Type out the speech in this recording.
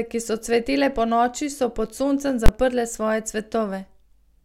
ki so cvetele ponoči, so pod soncem zaprle svoje cvetove.